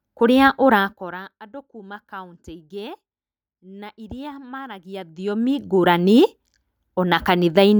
kũrĩa ũrakora andũ kuuma kaũnti ingĩ na iria maragĩa thiomi ngũrani, ona kanitha-inĩ